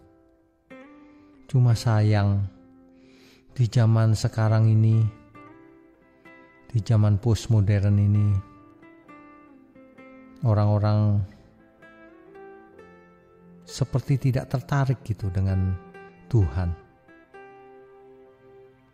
Cuma sayang, di zaman sekarang ini di zaman postmodern ini orang-orang seperti tidak tertarik gitu dengan Tuhan.